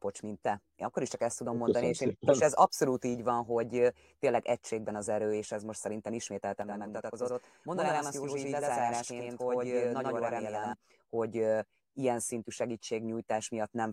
kapocs, mint te. Én akkor is csak ezt tudom mondani, és, én, és ez abszolút így van, hogy tényleg egységben az erő, és ez most szerintem ismételten megmutatkozott. Mondanám azt, Józsi, így lezárásként, hogy nagyon remélem, hogy ilyen szintű segítségnyújtás miatt nem